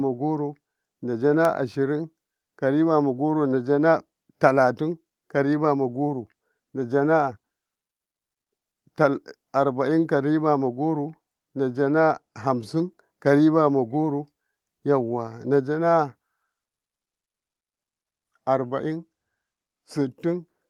goro najana ashiri ka ribama goro najana talati ka ribama goro najana hangin